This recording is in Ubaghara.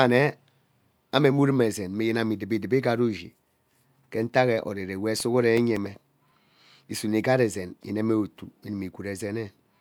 nne ame mme urum ezen me yene eme idibe idibe ighat eze ke utak oriri we sughurem iyeme isune igat- ezen ineme otuo imuimi gwod ezene